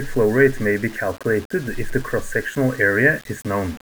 flowrate may be calculated if the cross-sectional area is known.